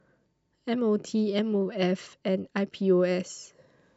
M O T M O F and I P O S